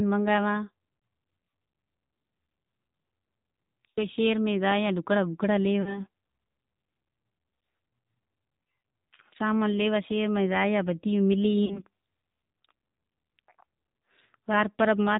پنچر بھی ٹھائے